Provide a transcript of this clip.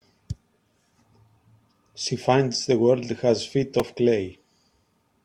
She finds the world has feet of clay.